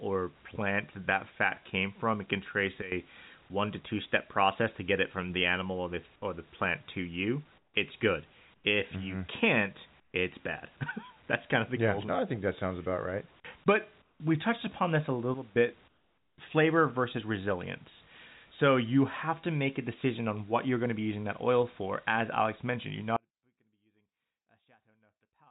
or plant that fat came from, it can trace a one to two step process to get it from the animal or the or the plant to you. It's good. If mm-hmm. you can't, it's bad. That's kind of the yeah, golden. No, I think that sounds about right. But we've touched upon this a little bit. Flavor versus resilience. So you have to make a decision on what you're going to be using that oil for. As Alex mentioned, you're not